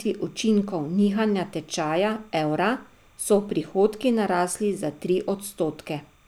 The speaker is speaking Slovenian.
učinkov nihanja tečaja evra so prihodki narasli za tri odstotke.